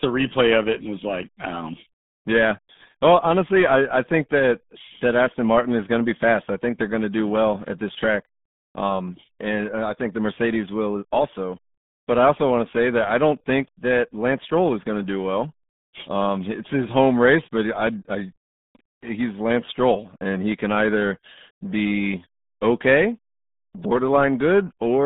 the replay of it and was like, oh. Yeah. Well, honestly, I, I think that that Aston Martin is going to be fast. I think they're going to do well at this track, um, and uh, I think the Mercedes will also. But I also want to say that I don't think that Lance Stroll is going to do well. Um, it's his home race, but I, I, he's Lance Stroll, and he can either be okay borderline good or